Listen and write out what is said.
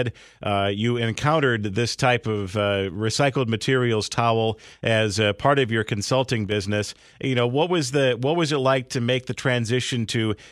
uh, you encountered this type of uh, recycled materials towel as part of your consulting business. You know, what was the what was it like to make the transition to